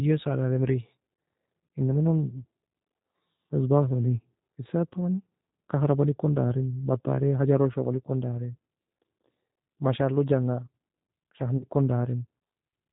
kesa ademri. Enae menon مصباح uni esat tony كهرباء ne kon darin, بطارية حجر log shogli kon darin, musha log janga, شحن ekon darin.